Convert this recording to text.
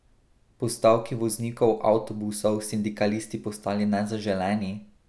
Po stavki voznikov avtobusov sindikalisti postali nezaželeni?